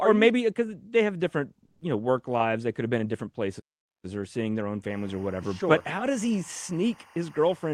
or maybe because they have different, you know, work lives. They could have been in different places or seeing their own families or whatever. Sure. But how does he sneak his girlfriend to his family?